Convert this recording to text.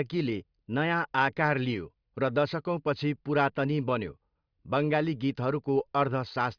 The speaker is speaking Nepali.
गायकीले नयाँ आकार लियो र दशकौँपछि पुरातानी बन्यो, बङ्गाली गीतहरूको अर्ध शास्त्रीय